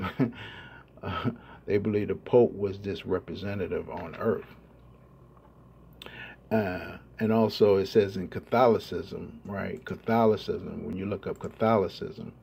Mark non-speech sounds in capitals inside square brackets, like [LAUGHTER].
[LAUGHS] they believe the Pope was this representative on earth. Uh, and also, it says in Catholicism, right? Catholicism, when you look up Catholicism,